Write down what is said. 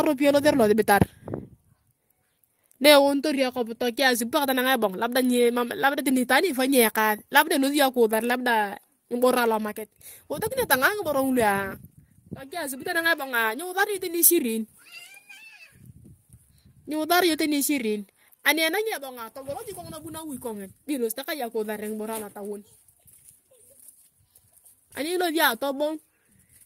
ngaropiyae na elosera losibitar. Na ewonitor akop kwa ansia asubui paka tananga ebonga labda alasi iyong akiusare labda ngiboro alomarket iwesekini iyong tani ishirini, ngiusara iyong tani ishirini. Ani enangi ebongoa togol jik kongina bu nawi kongina, be ilosit takae iyong akiusare ngiboro alotaure. Ani ilosia toboung.